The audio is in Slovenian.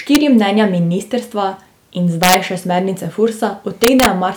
Štiri mnenja ministrstva in zdaj še smernice Fursa utegnejo